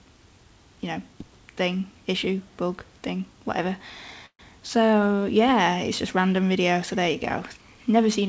you know, thing, issue, bug, thing, whatever. So yeah, it's just random video. So there you go never seen